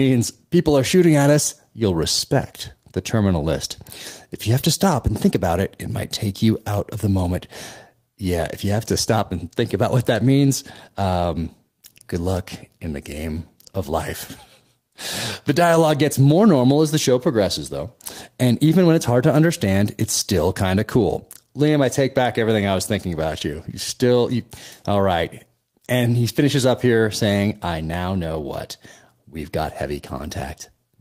means people are shooting at us, you'll respect the terminal list. If you have to stop and think about it, it might take you out of the moment yeah, if you have to stop and think about what that means, um, good luck in the game of life. The dialogue gets more normal as the show progresses, though. And even when it's hard to understand, it's still kind of cool. Liam, I take back everything I was thinking about you. You still, you, all right. And he finishes up here saying, I now know what we've got heavy contact